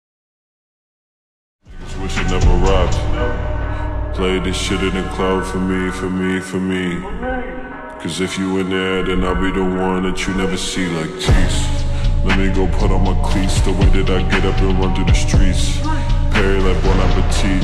High swish, niggas wish it never rocked. Play this shit in the club for me, for me, for me. Cause if you in there, then I'll be the one that you never see like teeth. Let me go put on my cleats, the way that I get up and run through the streets. Perry like Bon Appetit,